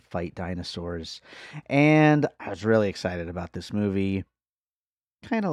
fight dinosaurs. And I was really excited about this movie kind of